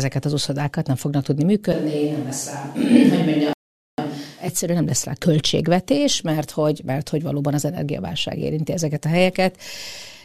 ezeket az uszodákat, nem fognak tudni működni, nem lesz rá, hogy mondjam, egyszerűen nem lesz rá költségvetés, mert hogy, mert hogy valóban az energiaválság érinti ezeket a helyeket.